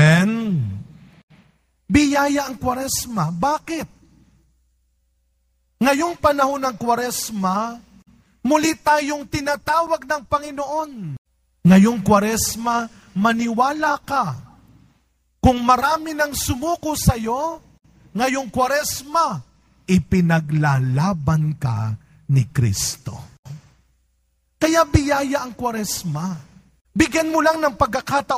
Amen? Biyaya ang kwaresma. Bakit? Ngayong panahon ng kwaresma, muli tayong tinatawag ng Panginoon. Ngayong kwaresma, maniwala ka. Kung marami nang sumuko sa iyo, ngayong kwaresma, ipinaglalaban ka ni Kristo. Kaya biyaya ang kwaresma. Bigyan mo lang ng pagkakataon